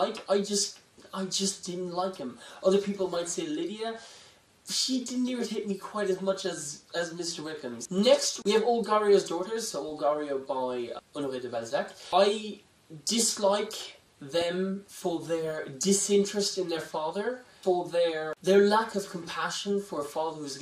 like. I just, I just didn't like him. Other people might say Lydia. She didn't irritate me quite as much as, as Mr. Wickham's. Next, we have Old Goriot's Daughters, so Olgario by Honoré de Balzac. I dislike them for their disinterest in their father, for their, their lack of compassion for a father who's